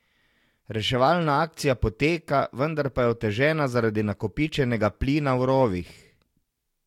Reševalna akcija poteka, vendar pa je otežena zaradi nakopičenega plina v rovih.